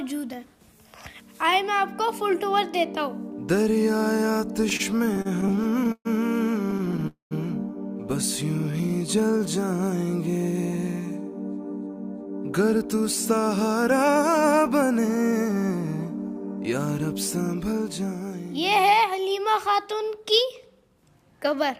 मौजूद हैं आए मैं आपको फुल टूवर देता हूँ दरियायातिश में हम बस यूं ही जल जाएंगे घर तू तो सहारा बने यार अब संभल जाए ये है हलीमा खातून की कबर